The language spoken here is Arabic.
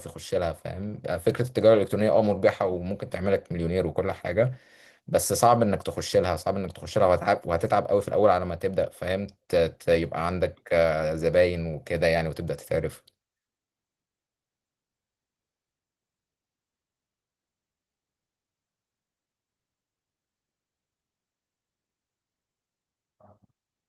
يخش لها فاهم فكره التجاره الالكترونيه اه مربحه وممكن تعملك مليونير وكل حاجه بس صعب انك تخش لها صعب انك تخش لها وهتعب وهتتعب قوي في الاول على ما تبدا فاهم ت- ت- يبقى عندك آه، زباين وكده يعني وتبدا تتعرف